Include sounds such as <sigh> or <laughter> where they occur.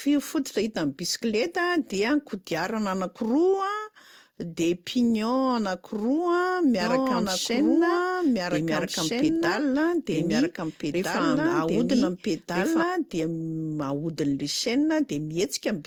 fi- fototra hita am'bisikleta dia kodiarana anankiroa, de pignon anankiroa miaraka amy chaîne a de miaraka am'pédale a; de ny- rehefa ahodina ny pédale dia <hesitation> ahodin'le chaîne a de mihetsika ny